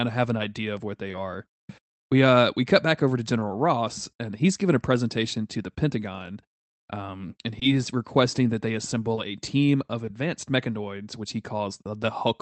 of have an idea of what they are. We uh, we cut back over to General Ross, and he's given a presentation to the Pentagon, um, and he's requesting that they assemble a team of advanced mechanoids, which he calls the, the